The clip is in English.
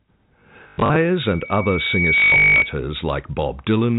Baez and other singer songwriters like Bob Dylan,